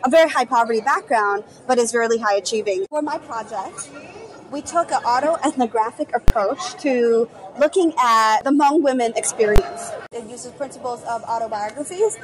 very high poverty background but is really high achieving. For my project, we took an autoethnographic approach to looking at the Hmong women experience. It uses principles of autobiographies,